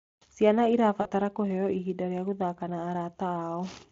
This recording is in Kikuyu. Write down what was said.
Ciana irabatara kuheo ihinda rĩa guthaka na arata ao